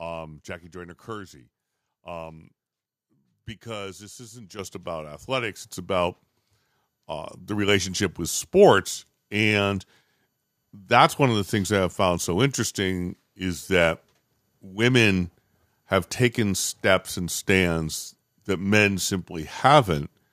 um, Jackie Joyner Kersee, um, because this isn't just about athletics; it's about uh, the relationship with sports, and that's one of the things that I've found so interesting is that women have taken steps and stands that men simply haven't.